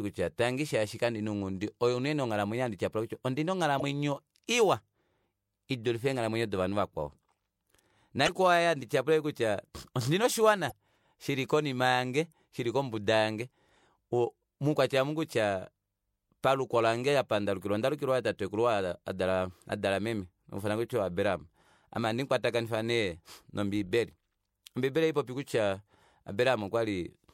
kutya tangi shaashi kandina ounghundi oyo unene onghalamwenyo handi tyapula kutya ondina onghalamwenyo iwa idulife eenghalamwenyo dovanhu vakwao naikwao oyo handi tyapula oyoyo kutya ondina oshiwana shili konima yange shili kombuda yange moukwatya omukutya paluko lange apa ndalukilwa ondalukilwa tatekulu wange ou adala adala meme haufanwa kutya o abraham ame handi mukwatakanifa nee nombibeli ombibeli ohaipopi kutya abraham okwali